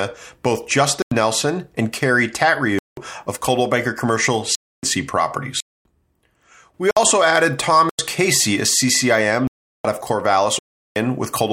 both Justin Nelson and Carrie Tatryu of Coldwell Banker Commercial CNC Properties. We also added Thomas Casey as CCIM out of Corvallis, Oregon, with Coldwell